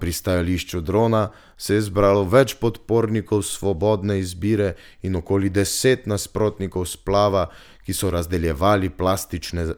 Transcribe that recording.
pristajališču drona se je zbralo več podpornikov svobodne izbire in okoli deset nasprotnikov splava, ki so razdeljevali plastične